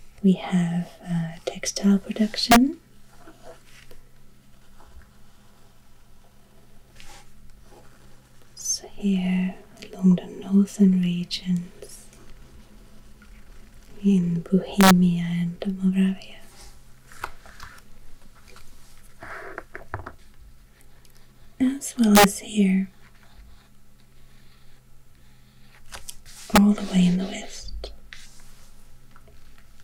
we have uh, textile production. So, here along the northern regions in Bohemia and Moravia. as well as here, all the way in the west.